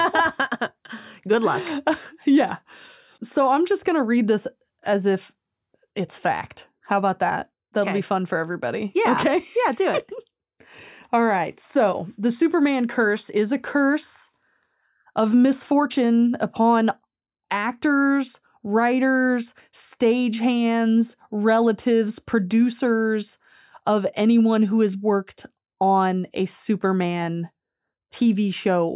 Good luck. yeah. So I'm just going to read this as if it's fact. How about that? That'll okay. be fun for everybody. Yeah. Okay. Yeah, do it. All right. So the Superman curse is a curse of misfortune upon actors, writers, stagehands, relatives, producers, of anyone who has worked on a Superman TV show